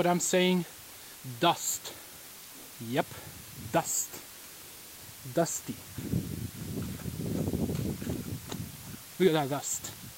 I'm saying? Dust. Yep, dust. Dusty. Look at that dust.